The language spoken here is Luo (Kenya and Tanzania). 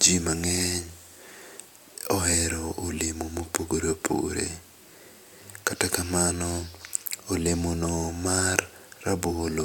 ji mangeny ohero olemo ma opogore opogore .Kata kamano olemo no mar rabolo